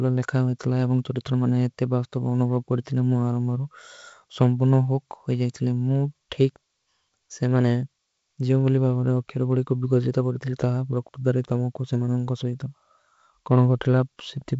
ନେଖା ହୋ ଇତଲା ଅବଂ ତୁରିତର ମନେ ଯହତେ ବାସତା ପାଉନୋଂ ପାପ କରତୀ। ଥୀ ମୁଝେ ଆରମାର ସୁମ୍ବନୋଂ ହୋକ ହୋ ଜାଈ ଥୀ ମୁଝେ ଠୀକ ସେ ମନେ ଜିଯୋଂ ବୋଲୀ। ଭାଵନେ ଉଖେର ବଡେ କୋଈ ବିଗାଜୀତା ବଡୀ ଥୀ ଥା ପ୍ରକ୍ରୁଦାରୀ ଥା ମୁଝେ କୋଈ। ସେମାନୋଂ କୋଈ ସୋହୀ ଥା। କୌନୋଂ କୋଈ ଥୀ ଲାବ ସେ ତୀ